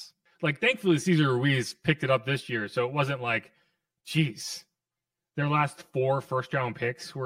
like thankfully Cesar Ruiz picked it up this year, so it wasn't like, geez, their last four first round picks